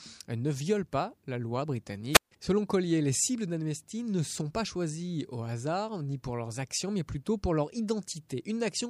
euh, ne violent pas la loi britannique Selon Collier, les cibles d'Amnesty ne sont pas choisies au hasard, ni pour leurs actions, mais plutôt pour leur identité. Une action